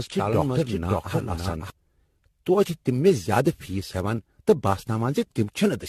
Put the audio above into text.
ہسپتالن منٛز چِھ ڈاکٹر نااہل آسان، توتِہ چِھ تِم مےٚ زیإ فیس ہیوان تہٕ باسناوان زِ تِم چِھنہٕ